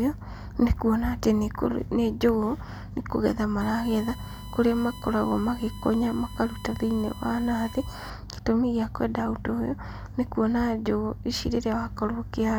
ũyũ, nĩ kuona atĩ nĩ njũgũ, nĩ kũgetha maragetha, kũrĩa makoragwo magĩkonya makaruta thĩinĩ wa nathĩ, gĩtũmi gĩa kwenda ũndũ ũyũ, nĩ kuona njũgũ ici rĩrĩa wakorwo ũkĩhanda,